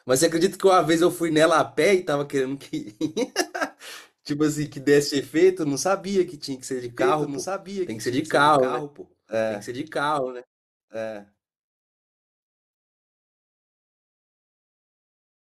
Mas você acredita que uma vez eu fui nela a pé e tava querendo que, tipo assim, que desse efeito? Eu Não sabia que tinha que ser de carro, pô. Tem que ser de carro, né? É.